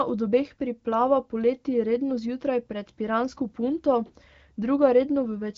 od obeh priplava poleti redno zjutraj pred piransko Punto, druga redno v